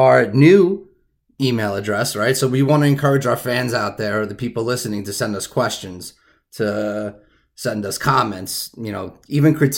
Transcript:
our new email address, right? So we want to encourage our fans out there, or the people listening, to send us questions, to send us comments, you know, even critique